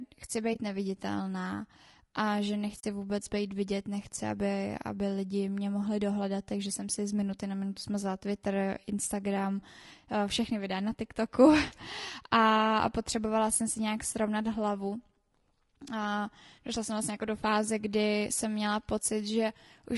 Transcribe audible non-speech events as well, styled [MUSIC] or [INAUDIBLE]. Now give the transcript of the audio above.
chci být neviditelná a že nechci vůbec být vidět, nechci, aby, aby lidi mě mohli dohledat, takže jsem si z minuty na minutu smazala Twitter, Instagram, eh, všechny videa na TikToku [LAUGHS] a, a potřebovala jsem si nějak srovnat hlavu a došla jsem vlastně jako do fáze, kdy jsem měla pocit, že už